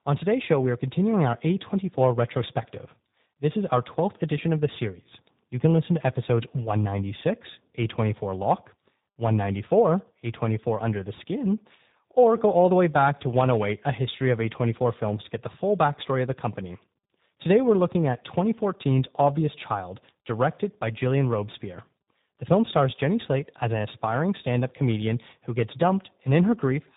On today's show, we are continuing our A24 retrospective. This is our 12th edition of the series. You can listen to episodes 196, A24 Locke, 194, A24 Under the Skin, or go all the way back to 108, A History of A24 Films to get the full backstory of the company. Today we're looking at 2014's Obvious Child, directed by Gillian Robespierre. The film stars Jenny Slate as an aspiring stand up comedian who gets dumped and, in her grief,